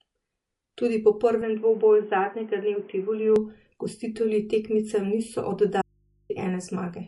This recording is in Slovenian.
Tudi po prvem dvoboju zadnjega dne v Tivoliju gostitelji tekmecem niso oddali niti ene zmage.